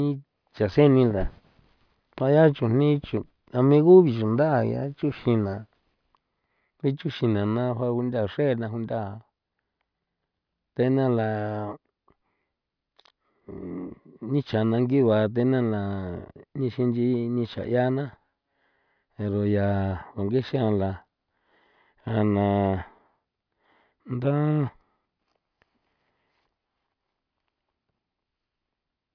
chan sen ni la pa ya chujni chu amigu bichunda yaa chuxin na bichun xina na juntha'a xre na juntha'a te na la nichja na ngigua te na la nixi nchin nixan ya na pero ya bangexin an la an na ntha.